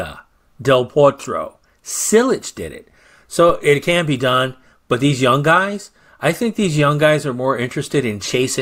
Del Potro, Cilic did it. So it can be done. But these young guys, I think these young guys are more interested in chasing